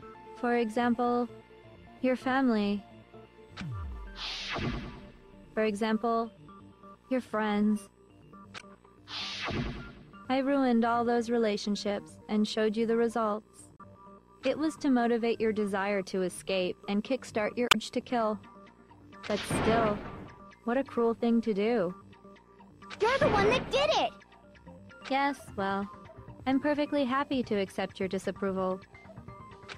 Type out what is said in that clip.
For example, your family. For example, your friends. I ruined all those relationships and showed you the results. It was to motivate your desire to escape and kickstart your urge to kill. But still, what a cruel thing to do. You're the one that did it! Yes, well, I'm perfectly happy to accept your disapproval.